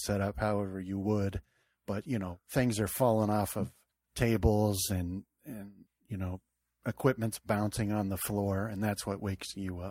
set up however you would. But you know, things are falling off of tables and and you know equipment's bouncing on the floor and that's what wakes you up